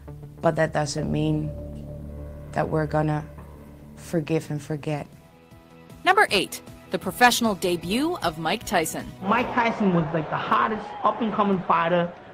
but that doesn't mean that we're gonna forgive and forget. Number 8 the professional debut of Mike Tyson. Mike Tyson was like the hottest up and coming fighter